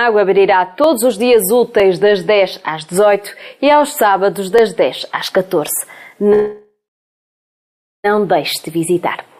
abrirá todos os dias úteis das 10 às 18 e aos sábados das 10 às 14. Não deixe de visitar.